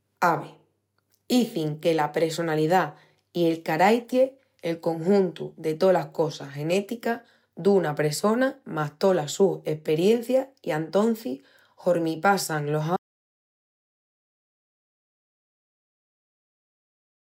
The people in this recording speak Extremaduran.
Ave, izin que la pressonalidá i el caraities el conjuntu de tolas cosas genéticas duna pressona más tolas sus esperencias i antocis, hormi passan los